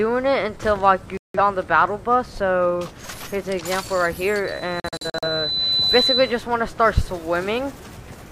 doing it until like you on the battle bus so here's an example right here and uh, basically just want to start swimming